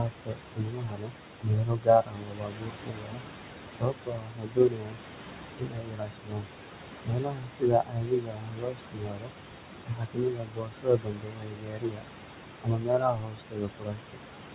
alabta qimaha leeh meelo gar ah o babuurtooda ah. Sababto aah waxy donayan in ay ilashadan melaha sida cadiga lo isticmalo waxa kamid aah borsada dambe e gariga ama melaha hostaga kurasta